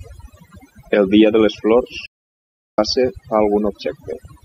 El dia de les flors, classe fa algun objecte